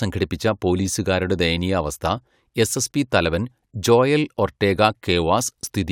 സംഘടിപ്പിച്ച പോലീസുകാരുടെ ദയനീയാവസ്ഥ എസ്എസ്പി തലവൻ ജോയൽ ഒർട്ടേഗ ക്വേവാസ്